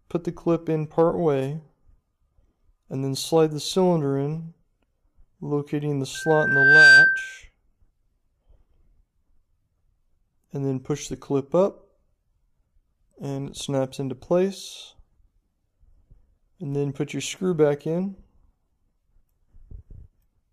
put the clip in part way, and then slide the cylinder in, locating the slot in the latch, and then push the clip up, and it snaps into place. And then put your screw back in.